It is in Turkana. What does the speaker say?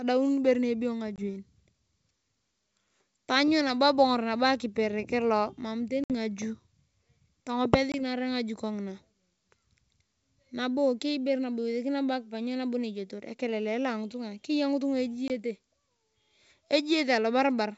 tadaun ibere nebeyo ngafu en taany iyong abong nabo akiper kuloo. Tongopiasi narai ngaju kongina. nabo ekelele lo angitunga keya ngitunga ejiyete alobarbar